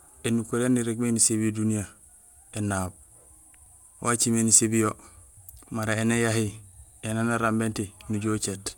Ēnukuréén yaan irégmé nisébiyé duniyee yo yoomé énaab. Wacimé nisébi yo mara éni éyahi éni aan arambinté nucuhé ucéét.